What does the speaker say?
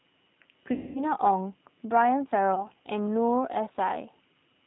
Christina Ong Brian Farrell and Noor S I